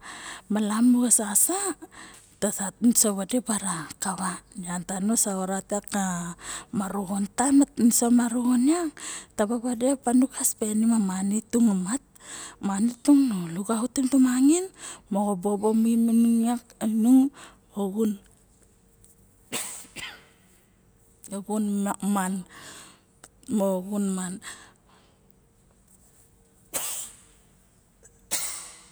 malamu sasa redi nung kava ilep na nian moxo nian sanarixon yak mo ning ka sperim moni tong onat noo lukautim tomangain mo bob mining yak mo xun man mana xilap